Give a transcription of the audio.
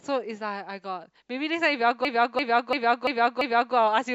so it's like I got maybe next time if you want go I will ask you